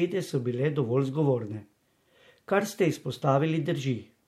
so bile dovolj zgovorne: "Kar ste izpostavili, drži.